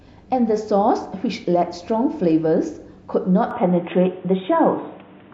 and the sauce which lacked strong flavours could not penetrate the shells